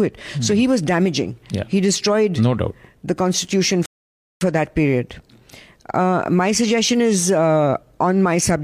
it. Mm. So he was damaging. Yeah. He destroyed no doubt. the constitution for that period. Uh, my suggestion is uh, on my